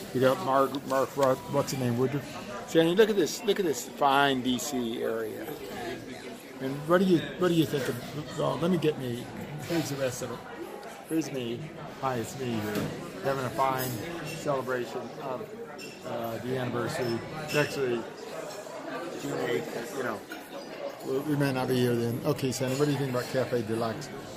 We got Mark, Mark what's his name, Woodruff? Jenny, look at this, look at this fine D.C. area. And what do you, what do you think of, well, let me get me, here's the rest of it. Here's me, hi, it's me here, having a fine celebration of uh, the anniversary. It's actually June 8th, you know. We may not be here then. Okay, Sandy, what do you think about Cafe Deluxe